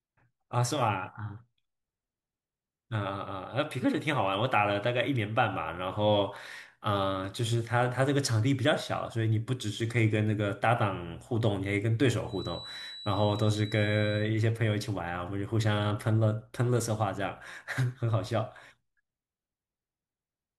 啊？是吧？嗯嗯嗯，呃匹克球挺好玩，我打了大概一年半吧。然后，啊，就是它它这个场地比较小，所以你不只是可以跟那个搭档互动，你还可以跟对手互动。然后都是跟一些朋友一起玩啊，我们就互相喷乐喷乐色话，这样 很好笑，